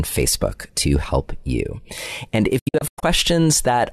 Facebook to help you. And if you have questions that